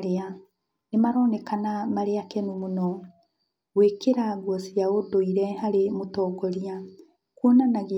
nĩmaronekana marĩ akenu mũno. Gwĩkĩra nguo cia ũndũire harĩ mũtongoria, kuonanagia